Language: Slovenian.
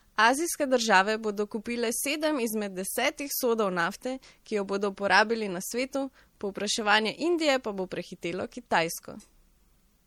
Azijske države bodo kupile sedem izmed desetih sodov nafte, ki jo bodo porabili na svetu, povpraševanje Indije pa bo prehitelo Kitajsko.